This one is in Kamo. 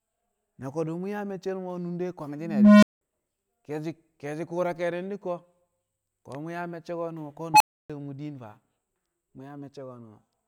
na ko̱du̱ mu̱ yaa me̱cce̱l mo̱ a nunde kwangshi̱ne̱ ke̱e̱shi̱ ke̱e̱shi̱ ku̱u̱ra ke̱e̱di̱ dikko ko̱ mu̱ yaa me̱cce ko ko̱nu̱n mo̱ mu̱ din fa mu̱ yaa me̱cce̱ ko̱